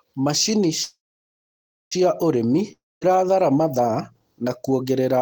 macinĩ cia ũrĩmi cirathara mathaa na kuongerera